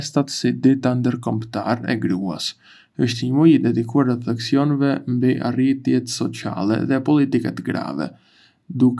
festat si Dita Ndërkombëtare e Gruas. Është një muaj i dedikuar refleksioneve mbi arritjet sociale dhe politike të grave, duke